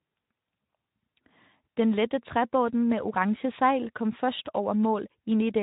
Den lette trebåten med oransje seil kom først over mål i